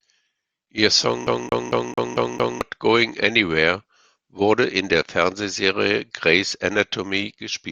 Ihr Song "Not Going Anywhere" wurde in der Fernsehserie Grey’s Anatomy gespielt.